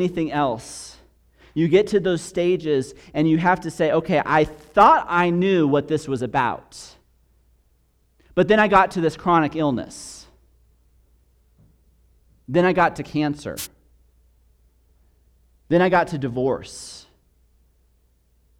anything else you get to those stages and you have to say, okay, I thought I knew what this was about. But then I got to this chronic illness. Then I got to cancer. Then I got to divorce.